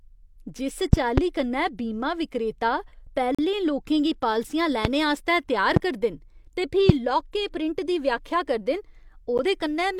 जिस चाल्ली कन्नै बीमा विक्रेता पैह्लें लोकें गी पालसियां लैने आस्तै त्यार करदे न ते फ्ही लौह्के प्रिंट दी व्याख्या करदे न, ओह्दे कन्नै